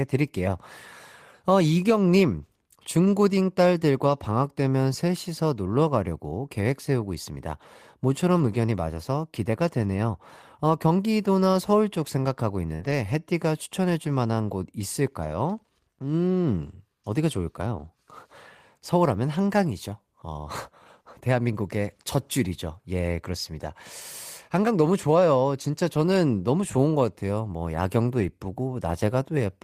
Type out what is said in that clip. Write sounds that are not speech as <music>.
드릴게요. 어, 이경님, 중고딩 딸들과 방학되면 셋이서 놀러 가려고 계획 세우고 있습니다. 모처럼 의견이 맞아서 기대가 되네요. 어, 경기도나 서울 쪽 생각하고 있는데, 해띠가 추천해줄 만한 곳 있을까요? 음, 어디가 좋을까요? <laughs> 서울 하면 한강이죠. 어, 대한민국의 첫줄이죠 예, 그렇습니다. 한강 너무 좋아요. 진짜 저는 너무 좋은 것 같아요. 뭐, 야경도 예쁘고, 낮에 가도